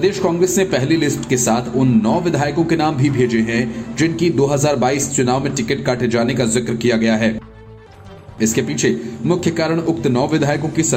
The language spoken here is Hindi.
प्रदेश कांग्रेस ने पहली लिस्ट के साथ उन नौ विधायकों के नाम भी भेजे हैं जिनकी 2022 चुनाव में टिकट काटे जाने का जिक्र किया गया है इसके पीछे मुख्य कारण उक्त नौ विधायकों की